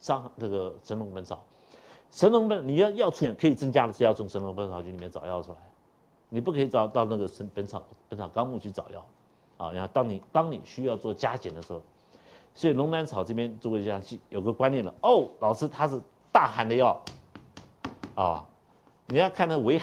伤这个神龙本草，神龙本你要要处面可以增加的是要从神龙本草经里面找药出来，你不可以找到那个神本草本草纲目去找药，啊，然后当你当你需要做加减的时候。所以龙胆草这边，诸位就要记有个观念了哦，老师它是大寒的药啊，你要看那微